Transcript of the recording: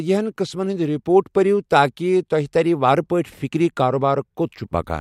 وارِیاہن قٕسمن ہندِ رپوٹ پرٕیو تاكہِ توہہہِ ترِ وارٕ پٲٹھۍ فِكری كاربار كو٘ت چُھ پكان